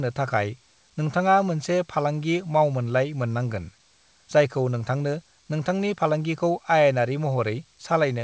थाखाय नोंथाङा मोनसे फालांगि मावमोनलाइ मोननांगोन, जायखौ नोंथांनो नोंथांनि फालांगिखौ आयेनारि महरै सालायनो